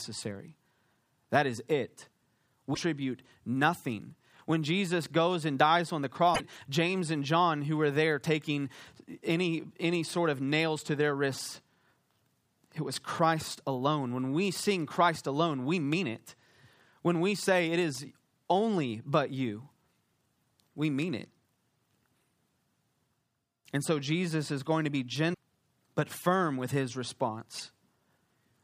necessary. That is it. contribute nothing. When Jesus goes and dies on the cross, James and John who were there taking any, any sort of nails to their wrists. It was Christ alone. When we sing Christ alone, we mean it. When we say it is only but you, we mean it. And so Jesus is going to be gentle but firm with his response.